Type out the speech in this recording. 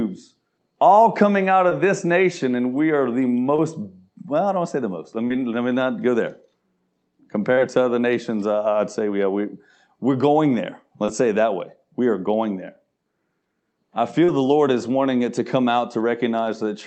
all coming out of this nation, and we are the most, well, I don't say the most. Let me, let me not go there. Compared to other nations, I, I'd say we are, we, we're going there. Let's say it that way. We are going there. I feel the Lord is wanting it to come out to recognize that